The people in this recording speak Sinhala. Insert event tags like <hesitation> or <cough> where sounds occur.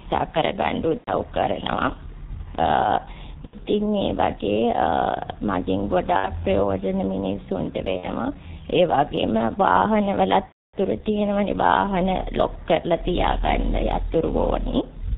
කරගන්ඩ උදව් කරනවා. <hesitation> ඉතින් ඒ වගේ <hesitation> මගෙන් ගොඩාක් ප්‍රයෝජන මිනිස්සුන්ට වෙනවා. ඒ වගේම වාහන වලත් යතුරු තියනවා නේ. වාහන ලොක් කරලා තියාගන්ඩ යතුරු ඕනේ.